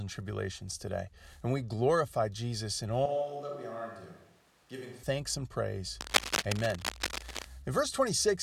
and tribulations today. And we glorify Jesus in all that we are and do, giving thanks and praise. Amen. In verse 26,